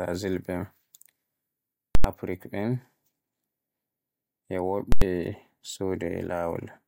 Potugal ɓen, Afrik ɓen e wobɓe soodaa e laawol.